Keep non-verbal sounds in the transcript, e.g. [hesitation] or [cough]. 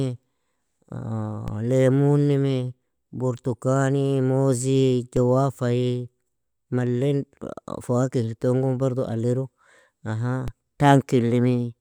lemunimi, burtukani, mozi, jawafaie, malin fwakihil tona bardo aliru, [hesitation] tankilimi,